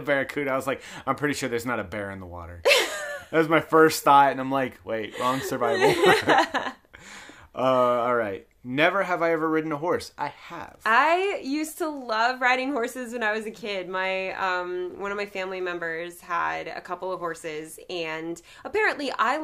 barracuda. I was like, I'm pretty sure there's not a bear in the water. that was my first thought, and I'm like, wait, wrong survival. uh, all right. Never have I ever ridden a horse. I have. I used to love riding horses when I was a kid. My um, one of my family members had a couple of horses, and apparently I